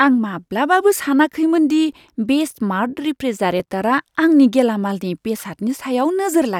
आं माब्लाबाबो सानाखैमोन दि बे स्मार्ट रेफ्रिजारेटारआ आंनि गेलामालनि बेसादनि सायाव नोजोर